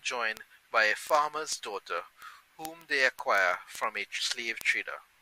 joined by a farmer's daughter, whom they acquire from a slave-trader.